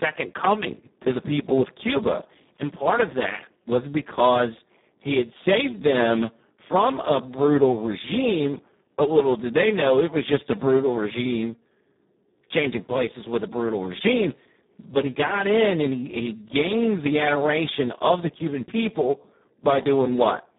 second coming to the people of Cuba, and part of that was because he had saved them from a brutal regime, but little did they know it was just a brutal regime changing places with a brutal regime but he got in and he, he gained the adoration of the Cuban people by doing what?